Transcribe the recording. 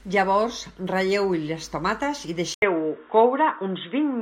Llavors ratlleu-hi les tomates i deixeu-ho coure uns vint